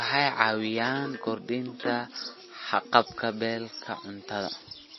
waxay caawiyaan kordhinta haqab-beelka cuntada.